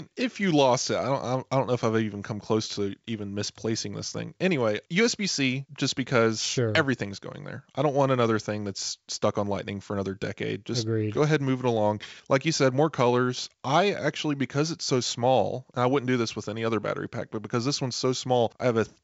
if you lost it, I don't I don't know if I've even come close to even misplacing this thing. Anyway, USB C, just because sure. everything's going there. I don't want another thing that's stuck on Lightning for another decade. Just Agreed. go ahead and move it along. Like you said, more colors. I actually because it's so small, I wouldn't do this with any other battery pack, but because this one's so small, I have a